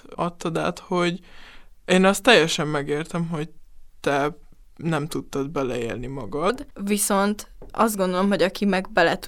adtad át, hogy én azt teljesen megértem, hogy te nem tudtad beleélni magad, viszont azt gondolom, hogy aki meg bele